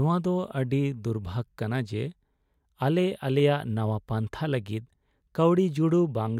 ᱱᱚᱶᱟ ᱫᱚ ᱟᱹᱰᱤ ᱫᱩᱨᱵᱷᱟᱹᱜ ᱠᱟᱱᱟ ᱡᱮ, ᱟᱞᱮ ᱟᱞᱮᱭᱟᱜ ᱱᱟᱶᱟ ᱯᱟᱱᱛᱷᱟ ᱞᱟᱹᱜᱤᱫ ᱠᱟᱹᱣᱰᱤ ᱡᱩᱲᱩ ᱵᱟᱝᱞᱮ